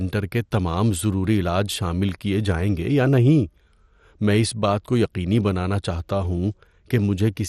Centre کے تمام ضروری علاج شامل کیے جائیں گے یا نہیں۔ میں اس بات کو یقینی بنانا چاہتا ہوں کہ مجھے